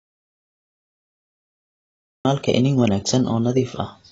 isticmaalka iniin wanaagsan oo nadiif ah (la'aan